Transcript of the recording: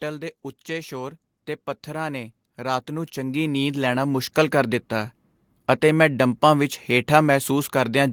ਦੇ ਉੱਚੇ ਸ਼ੋਰ ਦੇ ਪੱਧਰਾਂ ਨੇ ਰਾਤ ਨੂੰ ਚੰਗੀ ਨੀਂਦ ਲੈਣਾ ਮੁਸ਼ਕਲ ਕਰ ਦਿੱਤਾ, ਅਤੇ ਮੈਂ ਡੰਪਾਂ ਵਿੱਚ ਹੇਠਾਂ ਮਹਿਸੂਸ ਕਰਦਿਆਂ